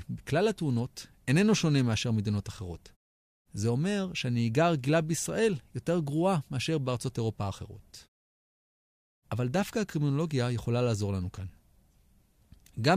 בכלל התאונות איננו שונה מאשר מדינות אחרות. זה אומר שהנהיגה הרגילה בישראל יותר גרועה מאשר בארצות אירופה האחרות. אבל דווקא הקרימינולוגיה יכולה לעזור לנו כאן. גם